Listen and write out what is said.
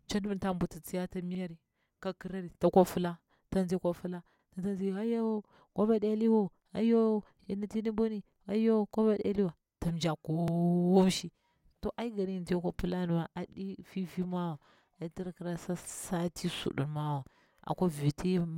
tchadimni ta butu tsiyari ata mnyari ka kirari takea fila, ta tsi akwa file ayyo kwaba aɓe ciwa, ayyo kwaba ɗeliwa ayyo in tinubu ni kwaba ɗeliwa tin mja kumshi, to cigari ngini ti yakwa pile ni ma aɗi fifi mawa aɗi tira suɗi mawa akwa viti